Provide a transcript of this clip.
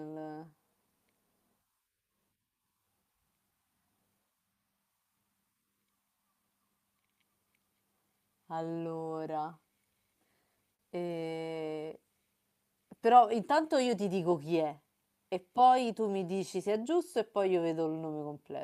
non- Allora, e Però intanto io ti dico chi è e poi tu mi dici se è giusto e poi io vedo il nome completo.